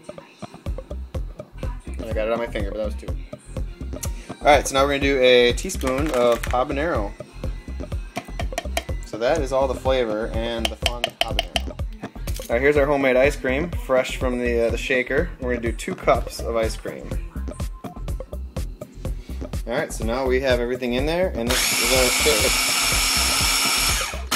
got it on my finger, but that was two. Alright, so now we're going to do a teaspoon of habanero. So that is all the flavor and the fun habanero. Alright, here's our homemade ice cream, fresh from the, uh, the shaker. We're going to do two cups of ice cream. All right, so now we have everything in there, and this is our fish.